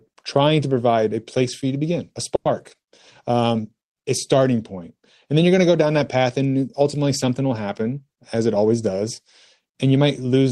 trying to provide a place for you to begin, a spark, um, a starting And then you're going to go down that path, and ultimately something will happen, as it always does. And you might lose